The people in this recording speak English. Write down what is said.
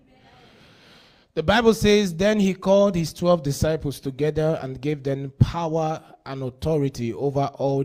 The Bible says, Then he called his 12 disciples together and gave them power and authority over all